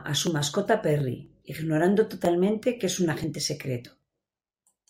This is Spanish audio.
a su mascota Perry, ignorando totalmente que es un agente secreto.